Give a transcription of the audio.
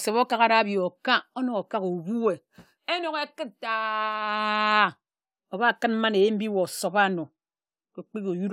oseb okakara abi okak onók okāk ōbui ye enōk ekit tah. óba kún man ébim weh ósobe áno ōkpighi oyuri